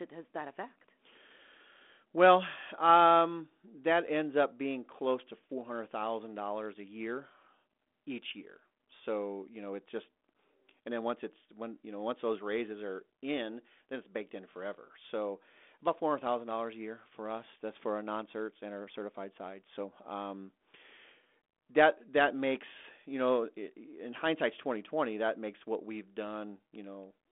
has that affect? Well, um, that ends up being close to $400,000 a year each year. So, you know, it's just and then once it's when you know once those raises are in, then it's baked in forever. So about four hundred thousand dollars a year for us. That's for our non-certs and our certified side. So. Um, that that makes you know in hindsight 2020 that makes what we've done you know